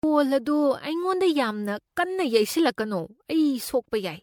ꯕꯣꯜ ꯑꯗꯨ ꯑꯩꯉꯣꯟꯗ ꯌꯥꯝꯅ ꯀꯟꯅ ꯌꯩꯁꯤꯜꯂꯛꯀꯅꯣ꯫ ꯑꯩ ꯁꯣꯛꯄ ꯌꯥꯏ ꯫